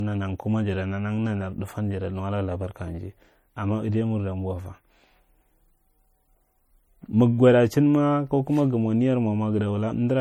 nawang kuma sada nanang nanar ɗafan, jada nuwa labar dafan ka jai. Amma ahaiyama damban fa? Mig gandacin ma, ko kuma ga mwa niyar mwa ma gada wula, amda